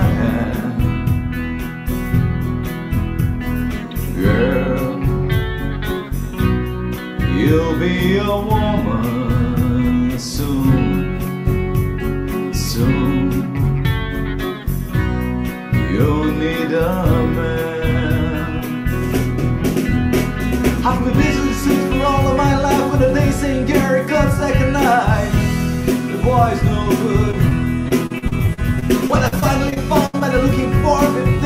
hand Girl You'll be a woman soon Soon You'll need a man I've been busy since for all of my life With a day saying Gary cuts like a knife The boy's no good